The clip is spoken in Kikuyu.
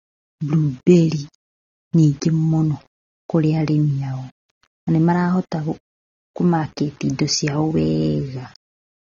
ndumberi nyingĩ mũno kũrĩ arĩmi ao. Nĩmarahota kũ market indo ciao wega,